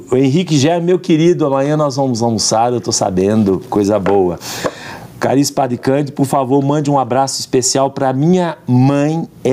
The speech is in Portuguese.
O Henrique Germa, é meu querido, amanhã nós vamos almoçar, eu estou sabendo, coisa boa. Caris Padre Cândido, por favor, mande um abraço especial para minha mãe,